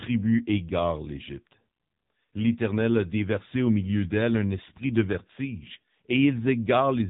tribus égarent l'Égypte. L'Éternel a déversé au milieu d'elle un esprit de vertige, et ils égarent les